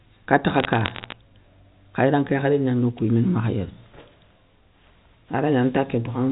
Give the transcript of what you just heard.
Kati kha kara, khayranke yakharé gnagno kou yiméni makha yéré, aray gnana anta kén ntou, kha anŋe